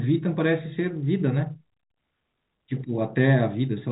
vitam parece ser vida, né? tipo, até a vida, sei lá,